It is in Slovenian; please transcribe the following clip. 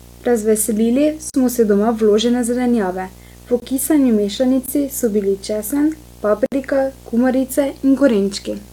Razveselili smo se doma vložene zelenjave, v okisani mešanici so bili česen, paprika, kumarice in korenčki.